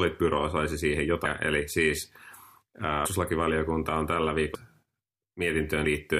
politbyro saisi siihen jotain Eli siis ää, perustuslakivaliokunta on tällä viikolla mietintöönsä liittyen